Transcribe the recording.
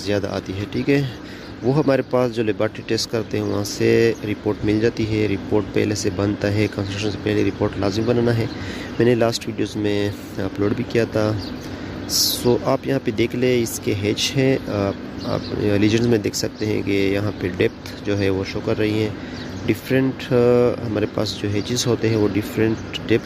ज़्यादा आती है ठीक है वो हमारे पास जो लेबार्ट्री टेस्ट करते हैं वहाँ से रिपोर्ट मिल जाती है रिपोर्ट पहले से बनता है कंस्ट्रक्शन से पहले रिपोर्ट लाजमी बनाना है मैंने लास्ट वीडियोस में अपलोड भी किया था सो आप यहाँ पे देख ले इसके हेच हैं आप, आप लीजेंड्स में देख सकते हैं कि यहाँ पे डेप्थ जो है वो शो कर रही है डिफरेंट uh, हमारे पास जो हेजेस होते हैं वो डिफरेंट डेप्थ